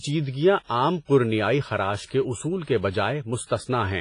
پیچیدگیاں عام قرنیائی خراش کے اصول کے بجائے مستثنیٰ ہیں۔